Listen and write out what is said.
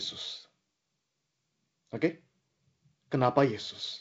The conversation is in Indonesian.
Yesus. Oke? Kenapa Yesus?